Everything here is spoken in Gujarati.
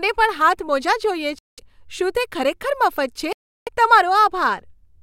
મને પણ હાથમોજાં જોઈએ શું તે ખરેખર મફત છે? તમારો આભાર!